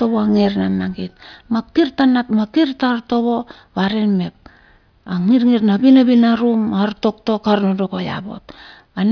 a ngir na magit, makir ta artovo, wa ren mep a ngir ngir na vinavinarum, ar toktok. arnodoko ia vot. A